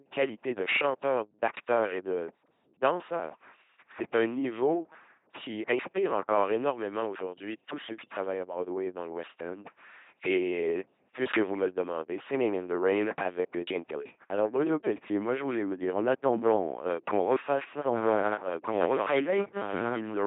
qualité de chanteur, d'acteur et de danseur. C'est un niveau qui inspire encore énormément aujourd'hui tous ceux qui travaillent à Broadway et dans le West End. Et puisque vous me le demandez, Singing in the Rain avec euh, Gene Kelly. Alors Bruno Pelletier, moi je voulais vous dire, en attendant euh, qu'on refasse un, qu'on fasse un remake de Singing in the